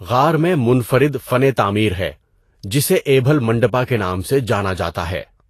غار میں منفرد فن تعمیر ہے جسے ایبھل منڈپا کے نام سے جانا جاتا ہے۔